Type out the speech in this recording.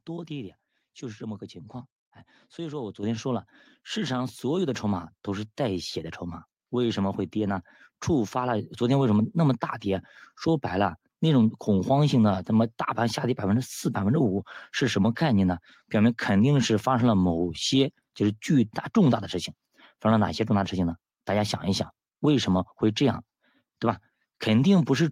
多跌一点，就是这么个情况，哎，所以说我昨天说了，市场所有的筹码都是带血的筹码。为什么会跌呢？触发了昨天为什么那么大跌？说白了。那种恐慌性的，怎么大盘下跌百分之四、百分之五是什么概念呢？表明肯定是发生了某些就是巨大重大的事情。发生了哪些重大的事情呢？大家想一想，为什么会这样，对吧？肯定不是